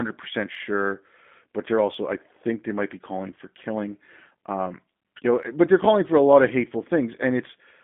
100% sure, but they're also, I think they might be calling for killing. Um, you know, but they're calling for a lot of hateful things. And it's,